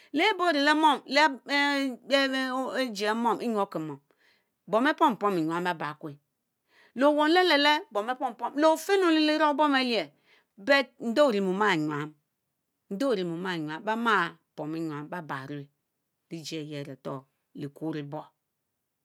Lé iborie lé mom, léjie mom enyorki mom, bom bey pom Enyam beh balrr kwe, léé owom le-lee-leeh bom beh pom bebalrkwe lé ofinu lee lie wrong ebom elier but enyie orie mom ehh enyam, endeh orie mom ehh enyam beh ma pom eyam beh barrwéy ujie eyeh aretor liquor liborr,